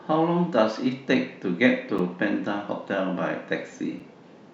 How Long Does IT Take to get to Penta Hotel By Taxi